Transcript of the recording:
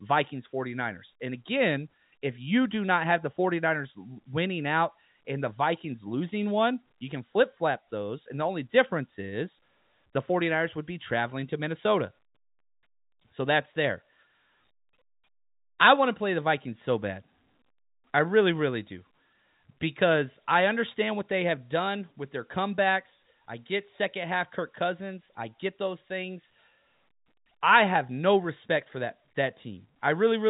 Vikings, 49ers. And again, if you do not have the 49ers winning out, and the Vikings losing one, you can flip flop those. And the only difference is the 49ers would be traveling to Minnesota. So that's there. I want to play the Vikings so bad. I really, really do. Because I understand what they have done with their comebacks. I get second half Kirk Cousins. I get those things. I have no respect for that that team. I really, really